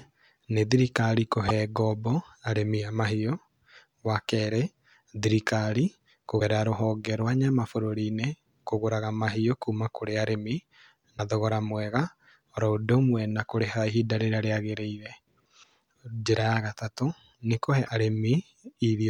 nĩ thirikari kũhe ngombo arĩmi a mahiũ, wa kerĩ, thirikari kũgerera rũhonge rwa nyama bũrũrinĩ kũgũraga mahiũ kuma kũrĩ arĩmi thogora mwega oro ũndũ ũmwe wa kũgũra ihinda rĩrĩa rĩagĩrĩire. Njĩra ya gatatũ, nĩ kũhe arĩmi irio